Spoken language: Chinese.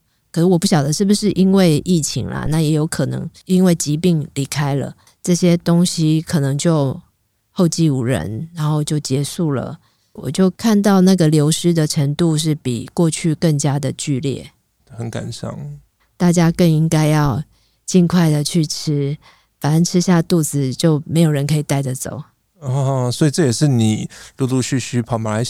可是我不晓得是不是因为疫情啦，那也有可能因为疾病离开了，这些东西可能就后继无人，然后就结束了。我就看到那个流失的程度是比过去更加的剧烈，很感伤。大家更应该要尽快的去吃，反正吃下肚子就没有人可以带着走。啊，所以这也是你陆陆续续跑马来